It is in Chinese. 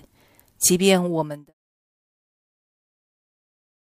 即便我们的背景不光彩，天主